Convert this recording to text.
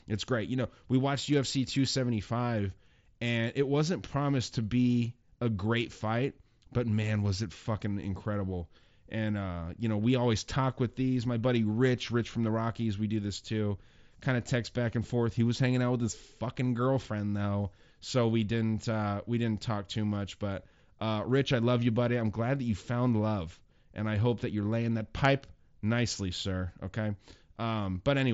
it's great. You know, we watched UFC 275, and it wasn't promised to be a great fight, but man, was it fucking incredible. And, uh, you know, we always talk with these. My buddy Rich, Rich from the Rockies, we do this too. Kind of text back and forth. He was hanging out with his fucking girlfriend, though. So we didn't uh, we didn't talk too much, but uh, Rich, I love you, buddy. I'm glad that you found love, and I hope that you're laying that pipe nicely, sir. Okay. Um, but anyway,